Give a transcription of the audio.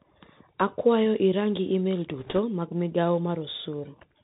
Akwayo irangi imel duto mag migao mar osuru